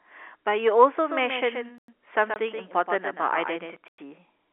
but you also mentioned something important about identity